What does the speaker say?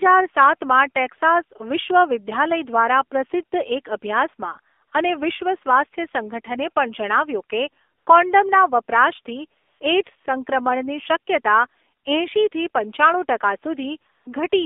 હજાર સાતમાં ટેક્સાસ વિશ્વવિદ્યાલય દ્વારા પ્રસિદ્ધ એક અભ્યાસમાં અને વિશ્વ સ્વાસ્થ્ય સંગઠને પણ જણાવ્યુંં કે કોન્ડોમના વપરાશથી એઈડ્સ સંક્રમણની શક્યતા એંશીથી પંચાણું ટકા સુધી ઘટી